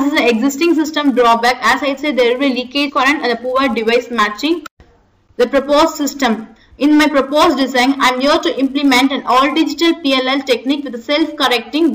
is an existing system drawback as I said there will be leakage current and a poor device matching the proposed system in my proposed design, I am here to implement an all-digital PLL technique with a self-correcting